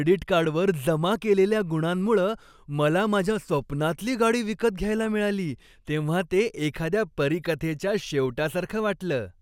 Credit कार्डवर जमा केलेल्या गुणांमुळं मला माझ्या स्वप्नांतली गाडी विकत घ्यायला मिळाली तेव्हा ते एखाद्या परीकथेच्या शेवटासारखं वाटलं.